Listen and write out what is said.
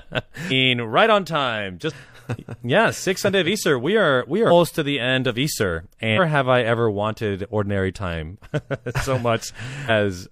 mean, right on time, just yeah, sixth Sunday of Easter. We are we are almost to the end of Easter, have I ever wanted ordinary time so much as